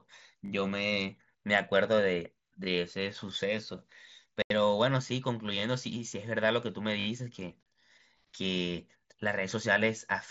yo me, me acuerdo de, de ese suceso. Pero bueno, sí, concluyendo, sí, sí es verdad lo que tú me dices, que las redes sociales